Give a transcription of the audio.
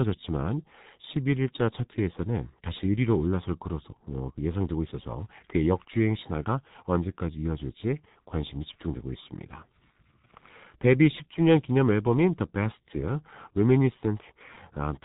떨어졌지만 11일자 차트에서는 다시 1위로 올라설 것으로 어, 그 예상되고 있어서 그의 역주행 신화가 언제까지 이어질지 관심이 집중되고 있습니다. 데뷔 10주년 기념 앨범인 The Best, Reminiscent uh, 아,